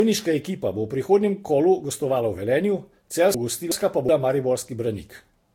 Sevniška ekipa bo v prihodnjem kolu gostovala v Velenju, celjska pa bo gostila mariborski Branik.